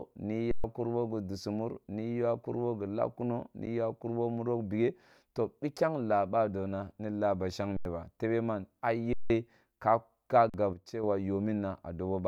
niyi kurbo gi dusu muryini ya kurbo gi dusu niji ya kurubo murik bigha to bikgang laa ba do na ni laa ba shagme ba tebe man a gere ka laa gag shaw yo minna a dobo